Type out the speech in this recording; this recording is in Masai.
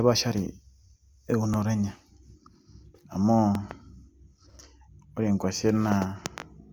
eunoto enye amu ore inkuashen naa